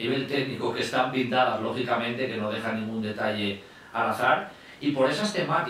nivel técnico que están pintadas, lógicamente, que no deja ningún detalle al azar, y por esas temáticas temáticas